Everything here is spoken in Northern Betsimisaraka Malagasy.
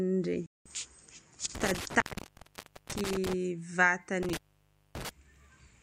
regny. vatany.